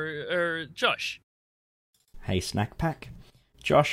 uh, or Josh. Hey, snack pack, Josh